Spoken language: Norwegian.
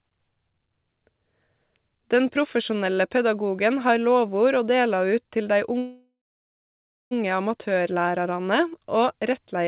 Den profesjonelle pedagogen har lovord å dela ut til dei unge amatørlærarane og